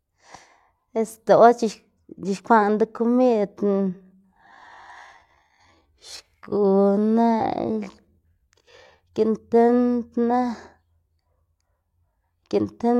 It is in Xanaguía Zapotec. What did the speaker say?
Este o c̲h̲ixkwaꞌná dekomidná xguná giꞌn tindna, giꞌn